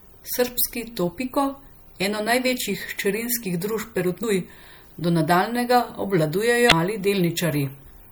Srbski Topiko, eno največjih hčerinskih družb Perutnine Ptuj, do nadaljnjega obvladujejo mali delničarji.